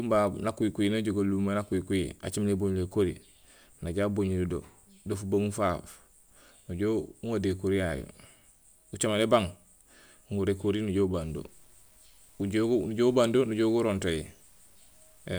umu babu na kuhikuhi najoow galunlumaay nakuhikuhi ajaméén éboñul ékori, naja boñuyodo, do fubaŋuum faa, nujoow uŋado ékori yaa, ujaméén ébaŋ, nuŋorul ékorihi nujoow ubando. Nujuhé ubando, gujuwé gurontohi